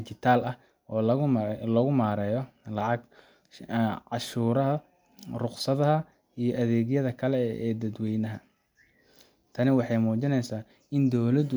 dhijitaal ah oo lagu maareeyo lacago, canshuuraha, ruqsadaha iyo adeegyada kale ee dadweynaha. Tani waxay muujinaysaa in dowladdu